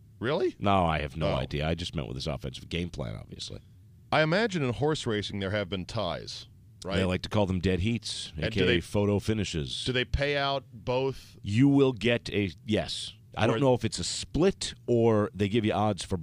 Really? No, I have no oh. idea. I just meant with his offensive game plan, obviously. I imagine in horse racing there have been ties, right? They like to call them dead heats, and aka they, photo finishes. Do they pay out both? You will get a yes. I don't know if it's a split or they give you odds for